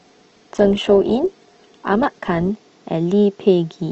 Zeng Shouyin Ahmad Khan and Lee Peh Gee